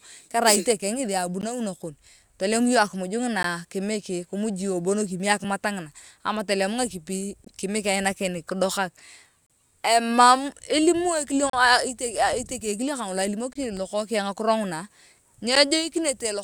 kerai itokeng ngesi abu nawi nakon tolemu yong akimuj ngina kimik kimuj yong bon kimie akimat ngina ama tolem ngakipi kimik ainakini kidokak ema alim ekile etikeng ekile kangoto lokeng ngakiro nguna nyejekenete